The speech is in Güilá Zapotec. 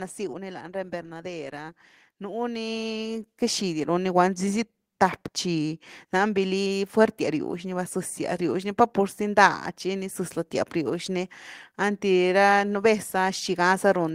siu ni lany ra invernader’ah nuni queity xi di runi guandzezy tap tchi lani vali, fuertias riwxni va, zëzyas riuxni pat pur zy ndá tchi ni zëzy lo tiap riux ni, enty ra nú vez xi gaza run